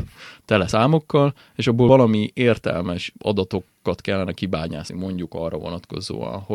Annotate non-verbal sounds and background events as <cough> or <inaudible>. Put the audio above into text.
<laughs> tele számokkal, és abból valami értelmes adatokat kellene kibányászni mondjuk arra vonatkozóan,